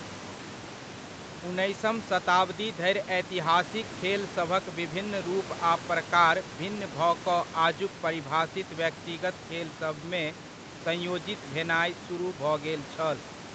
उन्नैसम शताब्दी धरि ऐतिहासिक खेलसभक विभिन्न रूप आ प्रकार भिन्न भऽ कऽ आजुक परिभाषित व्यक्तिगत खेलसभमे संयोजित भेनाय सुरुह भऽ गेल छल।